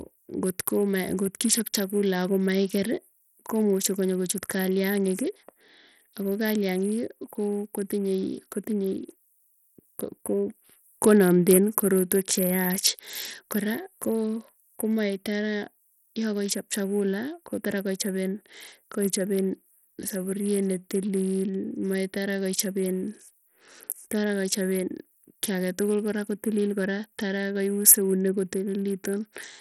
ngptko kichap chakula, akomaikeri komuchi konyokochut kaliang'iki ako kaliang'iiki koo, kotinyei kotinyei ko ko konamden korotwek cheyach kora koo komae tara yakoichop chakula kotara koichapen, kaichapen sapuriet netilil mwaita araa kaichapen tara kaichapen kiiy age tukul kora ko tilil kora tara kaius eunek kotililitun.